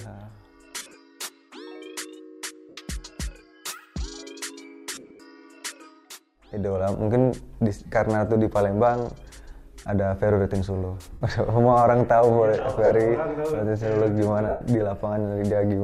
idola mungkin di, karena tuh di Palembang ada Ferrutin Sulu. Semua orang tahu boleh iya, Ferry Rutin Sulu gimana di lapangan dia